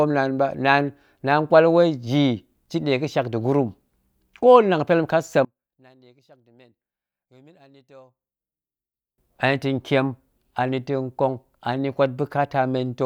naan ba, naan kwat wei ji, ji ɗe ga̱shak nda̱ gurum, ko nnang ga̱pe la ma̱ kat sem, naan nɗe ga̱shak nda̱ men, domin anita̱ ntiem anita̱ nkong, ani kwat buka ta menta̱